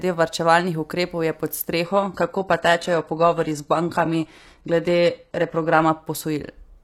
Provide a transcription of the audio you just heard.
varčevalnih ukrepov je pod streho, kako pa tečejo pogovori z bankami glede reprograma posojil?